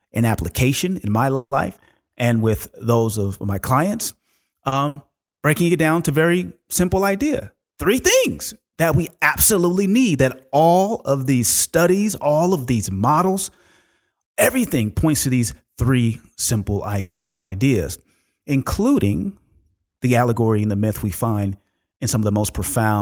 and application in my life and with those of my clients, um, breaking it down to very simple idea three things that we absolutely need that all of these studies, all of these models, everything points to these three simple ideas, including the allegory and the myth we find in some of the most profound